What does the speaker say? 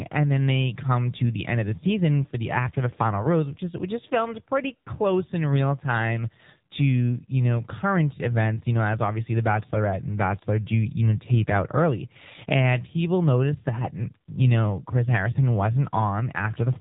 And then they come to the end of the season for the after the final rose, which is which is filmed pretty close in real time to, you know, current events, you know, as obviously the Bachelorette and Bachelor do, you know, tape out early. And people notice that, you know, Chris Harrison wasn't on after the